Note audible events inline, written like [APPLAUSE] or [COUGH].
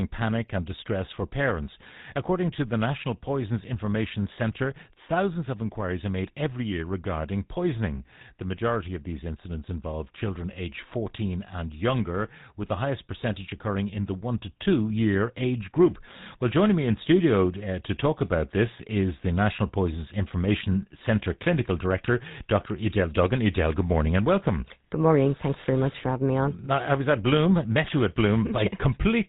panic and distress for parents. According to the National Poisons Information Centre, thousands of inquiries are made every year regarding poisoning. The majority of these incidents involve children aged 14 and younger, with the highest percentage occurring in the 1 to 2 year age group. Well, joining me in studio uh, to talk about this is the National Poisons Information Centre Clinical Director, Dr. Edel Duggan. Edel, good morning and welcome. Good morning. Thanks very much for having me on. I was at Bloom, met you at Bloom by [LAUGHS] complete